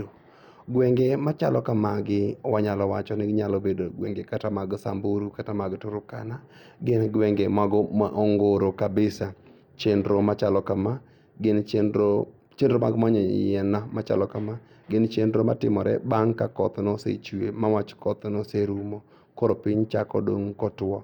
Gwenge machalo kamagi wanyalo wachoni nyalo bedo gwenge kata mag Samburu kata mag Turkana. Gin gwenge mago ma ongoro kabisa. Chenro machalo kama gin chenro mag manyo yien machalo kama gin chenro matimore bang' ka koth nosechue mawach koth noserumo koro piny chako dong' kotuo